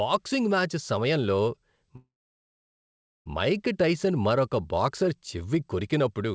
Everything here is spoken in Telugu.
బాక్సింగ్ మ్యాచ్ సమయంలో మైక్ టైసన్ మరొక బాక్సర్ చెవి కొరికినప్పుడు